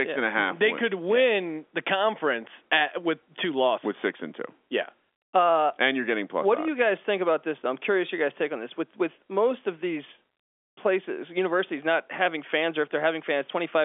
yeah, and a half. They win. could win yeah. the conference at, with two losses. With six and two. Yeah. Uh, and you're getting plus. What odds. do you guys think about this? Though? I'm curious your guys' take on this. With with most of these places, universities not having fans, or if they're having fans, 25